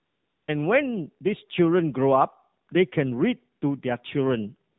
and when these children grow up they can read to their children